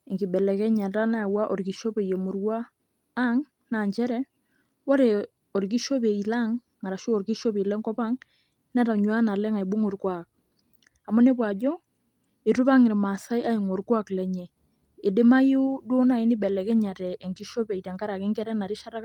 enkibelekenyata naawua orkishopei emurua ang, naa njere, ore orkishopei lang', arashu orkishopei lenkop ang', netanyuaa naleng aibung' orkuak. Amu nepu ajo, itu ipang' irmaasai aing'ua orkuak lenye. Idimayu duo nai nibelekenyata orkishopei tenkaraki nkera enarishata